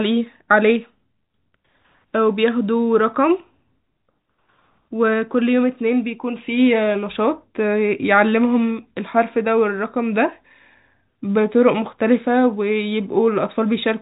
عليه عليه وبياخدوا رقم وكل يوم اتنين بيكون فيه نشاط آه، يعلمهم الحرف ده والرقم ده بطرق مختلفة ويبقوا الأطفال بيشاركوا